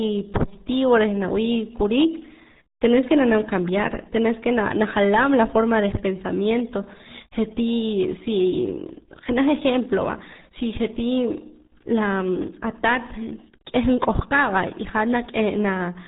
positivo reh nawii' kurik tenés ke nab'anam cambiar tenés ke na najalam la forma reh pensamiento je'tii si jenaj ejemplo va si je'tii la ataat k'eh nk'ohqa va y hat nak'e naa